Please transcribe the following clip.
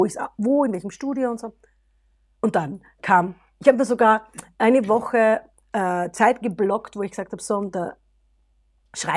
ich wo, in welchem Studio und so. Und dann kam, ich habe mir sogar eine Woche äh, Zeit geblockt, wo ich gesagt habe, so, und da schreibe